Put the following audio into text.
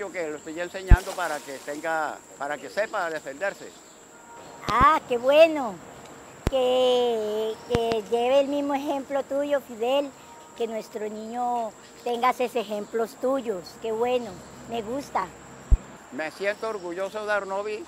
que lo estoy enseñando para que tenga, para que sepa defenderse. Ah, qué bueno. Que, lleve el mismo ejemplo tuyo, Fidel, que nuestro niño tenga esos ejemplos tuyos. Qué bueno, me gusta. Me siento orgulloso de Arnovi